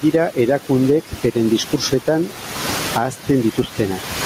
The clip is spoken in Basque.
dira erakundeek beren diskurtsoetan ahazten dituztenak.